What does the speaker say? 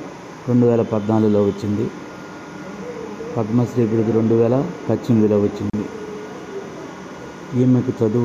రెండు వేల పద్నాలుగులో వచ్చింది పద్మశ్రీ బిరుదు రెండు వేల పద్దెనిమిదిలో వచ్చింది ఈమెకు చదువు